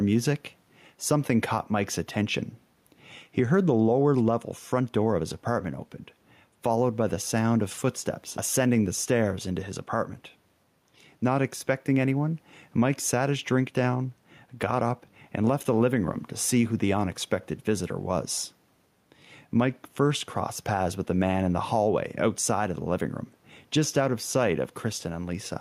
music, something caught Mike's attention. He heard the lower level front door of his apartment opened, followed by the sound of footsteps ascending the stairs into his apartment. Not expecting anyone, Mike sat his drink down, got up, and left the living room to see who the unexpected visitor was. Mike first crossed paths with the man in the hallway outside of the living room, just out of sight of Kristen and Lisa.